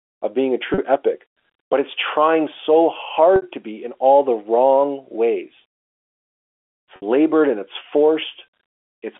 of being a true epic, but it's trying so hard to be in all the wrong ways. It's labored and it's forced. It's